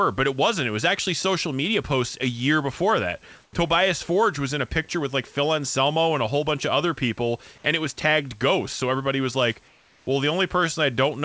But it wasn't. It was actually social media posts a year before that. Tobias Forge was in a picture with like Phil Anselmo and a whole bunch of other people, and it was tagged Ghost. So everybody was like, well, the only person I don't